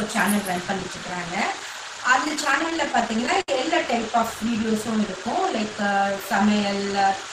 ஒரு channel run பண்ணிட்டுருக்குறாங்க அந்த சேனலில் பார்த்தீங்கன்னா எல்லா டைப் ஆஃப் வீடியோஸும் இருக்கும் லைக் சமையல்